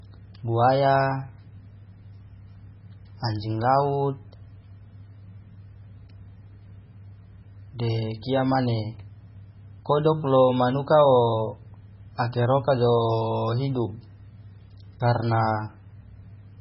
buaya anjing laut de kia mane kodok lo manuka o akeroka jo hidup karna